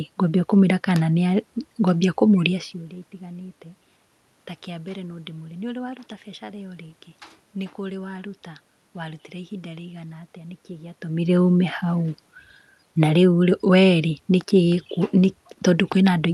ngwambia kũmwĩra kana nĩ ngwambia kũmũria ciũria itiganĩte, ta kĩambere no ndĩmũrie; nĩ ũrĩ waruta biacara ĩyo rĩngĩ? Nĩ kũ ũrĩ waruta? Warutire ihinda rĩigana atĩa? Nĩ kĩĩ gĩatũmire ume hau? Na rĩu rĩ, wee rĩ, nĩkĩĩ tondũ kwĩna andũ